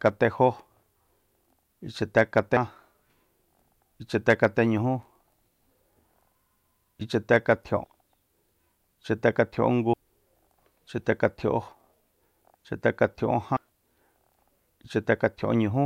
ichatekatejó ichatekatejan ichatekateñujú ichatekatjia'ún ichatekatjia'úngu ichatekatjiaúnjó ichatekatjia'únjan ichatekatjia'únñujú